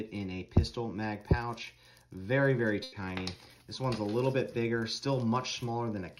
in a pistol mag pouch. Very, very tiny. This one's a little bit bigger, still much smaller than a